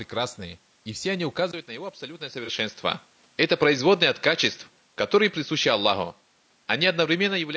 прекрасны, и все они указывают на его абсолютное совершенство. Это производные от качеств, которые присущи Аллаху. Они одновременно являются